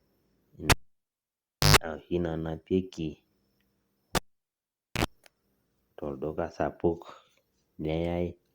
oshi nanapieki tolduka sapuk neyai